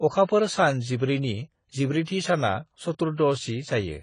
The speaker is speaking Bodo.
अखाफोर सान जिब्रैनि जिब्रैथि साना चतुर्दशी जायो ।